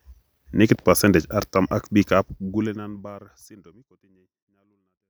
Nekit pasendech artam ab biikab Guillan Barr syndrome kotinye nyalulnatet